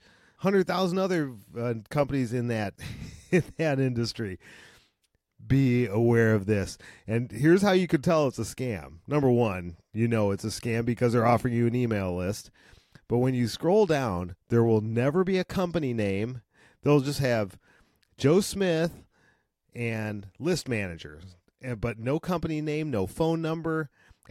100,000 other uh, companies in that in that industry. Be aware of this. And here's how you can tell it's a scam. Number 1, you know it's a scam because they're offering you an email list. But when you scroll down, there will never be a company name. They'll just have Joe Smith and list managers, but no company name, no phone number,